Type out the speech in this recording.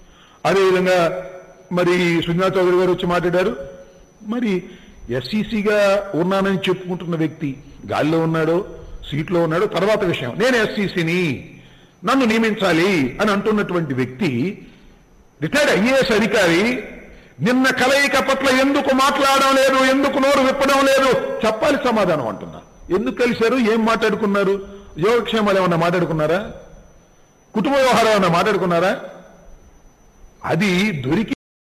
అదేవిధంగా మరి సుజనా చౌదరి గారు వచ్చి మాట్లాడారు మరి ఎస్సీసీగా ఉన్నానని చెప్పుకుంటున్న వ్యక్తి గాలిలో ఉన్నాడో సీట్లో ఉన్నాడో తర్వాత విషయం నేను ఎస్సీసీని నన్ను నియమించాలి అని అంటున్నటువంటి వ్యక్తి రిటైర్డ్ ఐఏఎస్ అధికారి నిన్న కలయిక పట్ల ఎందుకు మాట్లాడడం లేదు ఎందుకు నోరు విప్పడం లేదు చెప్పాలి సమాధానం అంటున్నా ఎందుకు కలిశారు ఏం మాట్లాడుకున్నారు యోగక్షేమాలు ఏమన్నా మాట్లాడుకున్నారా కుటుంబ వ్యవహారం ఏమన్నా మాట్లాడుకున్నారా అది దొరికిపోయారు